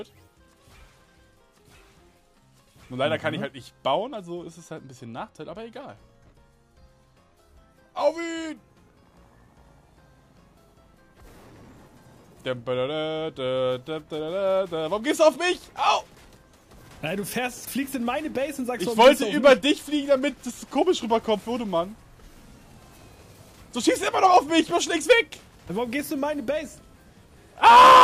wird. Nur leider mhm. kann ich mhm. halt nicht bauen, also ist es halt ein bisschen Nachteil, aber egal. Auf ihn! Warum gehst du auf mich? Au! Nein, du fährst, fliegst in meine Base und sagst... Ich wollte über mich. dich fliegen, damit das komisch rüberkommt, würde Mann. So schießt immer noch auf mich, du schlägst weg! Äh, warum gehst du in meine Base?